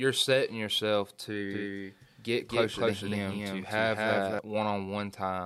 You're setting yourself to get closer to Him, to have that one-on-one time,